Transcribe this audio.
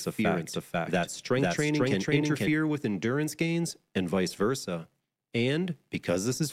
interference effect that strength training can interfere with endurance gains and vice versa. And because this is